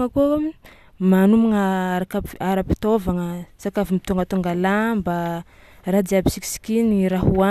kôa managna araka f- ara-pitaovagna saka avy mitongatonga lamba, raha jiaby sikisikirigny, raha